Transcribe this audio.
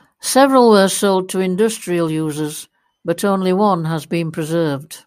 Several were sold to industrial users, but only one has been preserved.